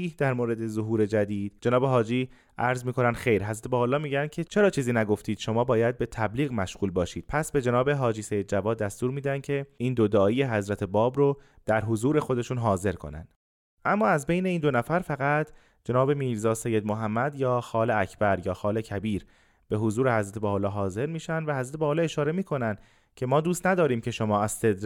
در مورد ظهور جدید جناب حاجی عرض میکنن خیر حضرت بهاءالله میگن که چرا چیزی نگفتید شما باید به تبلیغ مشغول باشید پس به جناب حاجی سید جواد دستور میدن که این دو دایی حضرت باب رو در حضور خودشون حاضر کنن اما از بین این دو نفر فقط جناب میرزا سید محمد یا خال اکبر یا خال کبیر به حضور حضرت بهاءالله حاضر میشن و حضرت بهاءالله اشاره میکنن که ما دوست نداریم که شما از صدره